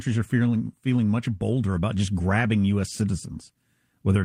Countries are feeling feeling much bolder about just grabbing U.S. citizens, whether